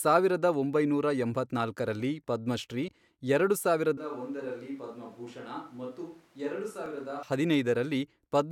ಸಾವಿರದ ಒಂಬೈನೂರ ಎಂಬತ್ನಾಲ್ಕರಲ್ಲಿ ಪದ್ಮಶ್ರೀ, ಎರಡು ಸಾವಿರದ ಒಂದರಲ್ಲಿ ಪದ್ಮಭೂಷಣ ಮತ್ತು ಎರಡು ಸಾವಿರದ ಹದಿನೈದರಲ್ಲಿ